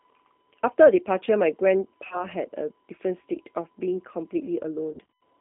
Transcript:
after her departure my grandpa had a different state of being completely alone